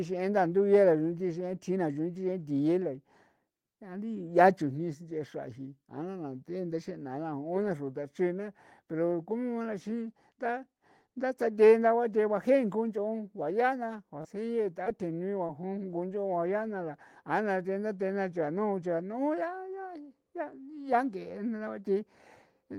tix'e nda ndu yera thix'e thina ndu tix'e ntiyela iandi ya chujni sinch'e xra ji' ja'ana nth'e ndax'ena na ju xrun nda chena pero kunuara xi ta ndasathee ndabathee baje ngu nch'on guayaana juasiye t'a teniu ajun ngu nch'o juayana la ana the ndatena chanu cha nuya ya yari'a ng'e ndu ndaba thi